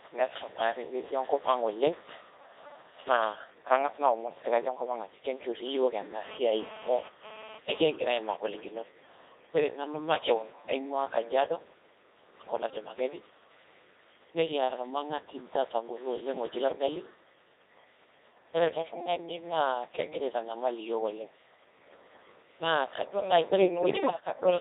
neton taadi metii enkop ang oleng, naa kangas aomon serkali enkop ang ajo enchoo dii yiok emna siai amu ekingira aimaa ngolikinot ore nanu makewon aingua kajiado, enkop najo magadi, nekiata ormangatinda otagolo oleng oji lorgali, ore ele tungani naa kegira aitanyamal iyiok oleng naa ore eneweji naa kadolita